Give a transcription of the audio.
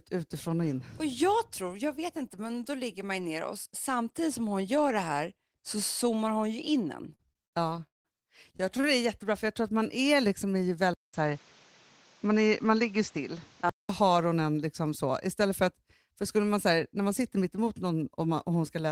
ut, utifrån och in. Och jag tror, jag vet inte, men då ligger man ju ner och samtidigt som hon gör det här så zoomar hon ju in en. Ja, jag tror det är jättebra för jag tror att man är liksom i väldigt så här, man, är, man ligger still ja. och så har hon en liksom så, istället för att för skulle man här, när man sitter mitt emot någon och, man, och hon ska